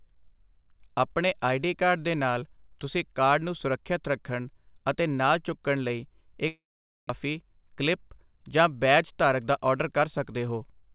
ਆਪਣੇ I. D. Card ਦੇ ਨਾਲ, ਤੁਸੀਂ ਕਾਰਡ ਨੂੰ ਸੁਰੱਖਿਅਤ ਰੱਖਣ ਅਤੇ ਨਾਲ ਚੁੱਕਣ ਲਈ ਲਿਫਾਫ਼ੀ, ਕਲਿੱਪ, ਜਾਂ ਬੈਜ ਧਾਰਕ ਦਾ ਆਰਡਰ ਦੇ ਸਕਦੇ ਹੋ।